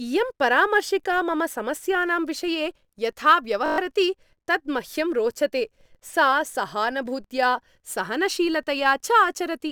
इयं परामर्शिका मम समस्यानां विषये यथा व्यवहरति तत् मह्यं रोचते। सा सहानुभूत्या, सहनशीलतया च आचरति।